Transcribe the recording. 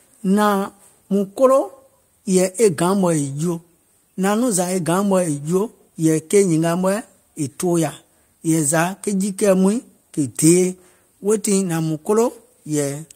nȧȧŋ mùŋ kolo, yɛ̀ì e gaȧŋ mɔ̀ɛ̀ è juo, nȧȧŋ nɔŋ zȧ e gaȧŋ juo, yɛ̀ì e keì nyìnga mɔ̀ɛ̀ è tooyȧ, yɛ̀ì zȧ ke jiikɛ̀ɛ mɔɛ̀ŋ kè deye, weètii nȧȧŋ mùŋ kolo, yɛ̀ì